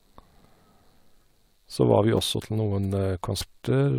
Så var vi også til noen konserter.